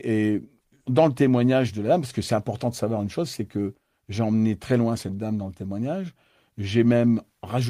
Et dans le témoignage de la dame, parce que c'est important de savoir une chose, c'est que j'ai emmené très loin cette dame dans le témoignage. J'ai même rajouté